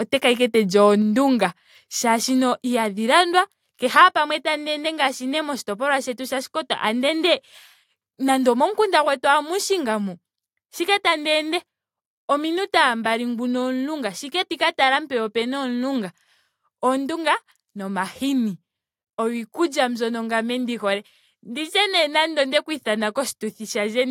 otandi kala ashike tandi li oondunga. Molwaashoka ihadhi landwa. kehe ashike pamwe tandi ende ngaashi nee moshitopolwa shetu sha oshikoto tandi ende. ando omomukunda ashike gwetu muushinga mu. sho ashike tandi ende. ominute ashike mbali. nguno omulunga. shoashike tandi ka tala mpeya opena omulunga. Oondunga nomahini. Oyo iikulya mbyono ngame ndi hole. Ndi tye naa nando ondeku ithana koshituthi shandje